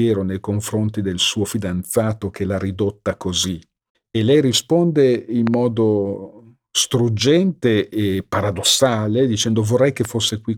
nei confronti del suo fidanzato che l'ha ridotta così? E lei risponde in modo struggente e paradossale dicendo vorrei che fosse qui